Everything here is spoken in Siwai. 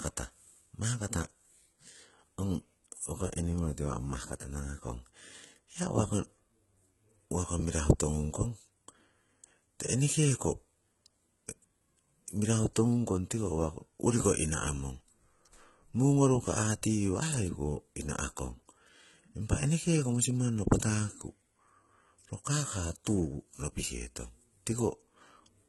mahkata, mahkata ongkoh enimoro mahkata tangakong, hiya uwakoh mirahu tongung kong? Enekeko mirahu togungkong tikoh uwakoh urii koh ina'mong. Mungonoru koh aatiiyu hoiko ina'kong, impah enekeko musimannoh patakiku, ho kaka tukuh nopihetong tikoh